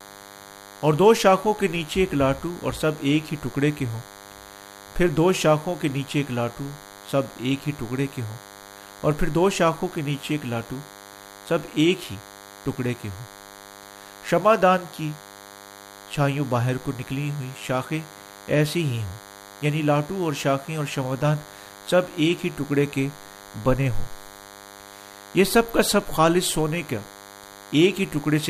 اور دو شاخوں کے نیچے ایک لاٹو اور سب ایک ہی ٹکڑے کے ہوں پھر دو شاخوں کے نیچے ایک لاٹو سب ایک ہی ٹکڑے کے ہوں اور پھر دو شاخوں کے نیچے ایک لاٹو سب ایک ہی ٹکڑے کے ہوں شمع دان کی چھائیوں باہر کو نکلی ہوئی شاخیں ایسی ہی ہوں یعنی لاٹو اور شاخیں اور شمع دان سب ایک ہی ٹکڑے کے بنے ہوں یہ سب کا سب خالص سونے کا ایک ہی ٹکڑے